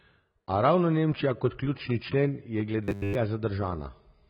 A ravno Nemčija kot ključni člen je glede tega zadržana.